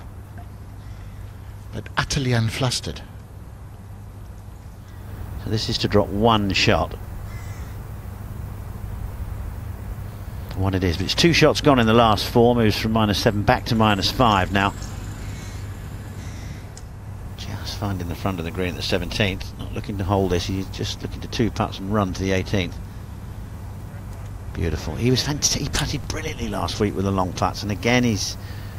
But utterly unflustered. So this is to drop one shot. One it is, but it's two shots gone in the last four, moves from minus seven back to minus five now finding the front of the green at the 17th. Not looking to hold this, he's just looking to two putts and run to the 18th. Beautiful. He was fantastic. He putted brilliantly last week with the long putts, and again he's.